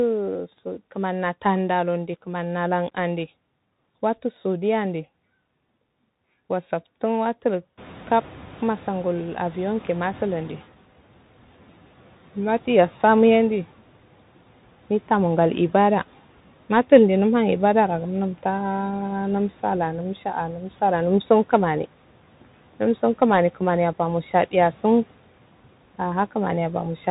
wattuso kmami nattal nada lo neh kmani nadala ke wattuso ndiyadde wosafttun waturo kapp massangul abiiyyon ngel mawasuholdde matiyasandime mintanggal ibda mattul indine humm ibadah umssuh kmani kmani afowo shadiyyassun aha kmani afomo